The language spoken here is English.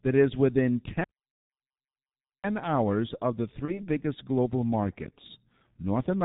that is within 10 hours of the three biggest global markets North